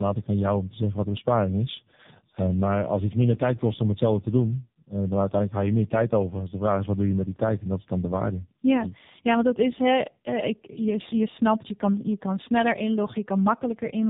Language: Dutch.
laat ik aan jou om te zeggen wat de besparing is. maar als iets minder tijd kost om hetzelfde te doen, eh, dan uiteindelijk haal je meer tijd over. Dus de vraag is, wat doe je met die tijd? En dat is dan de waarde. Ja, mm. ja want dat is, hè, eh, ik, je, je snapt, je kan, je kan sneller inloggen, je kan makkelijker